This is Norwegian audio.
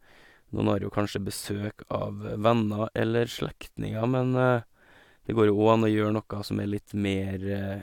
Noen har jo kanskje besøk av venner eller slektninger, men det går jo óg an å gjøre noe som er litt mer...